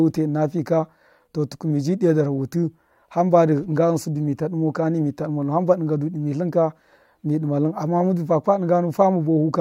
wite ṫna fi ka to tu mi ji diya darhi wṫtṫ hamba dṫ dṫnga ghṫnsṫ du mita dmau kani mita dṫmau hamba dṫnga du dṫmṫ tlin kani mi dṫma tlṫn amma muddin fakwa dṫnga nu fama buwa fu